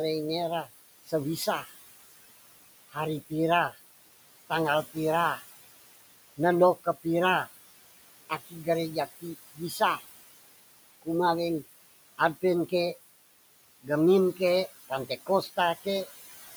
witungkumalingera sewisa haripira tanggal pira nendou kepira aki gereja pi bisa kumaweng apinke gemim ke, pante kosta kek,